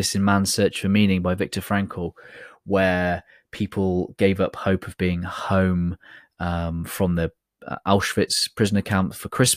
this in Man's Search for Meaning by Viktor Frankl, where people gave up hope of being home um, from the uh, Auschwitz prisoner camp for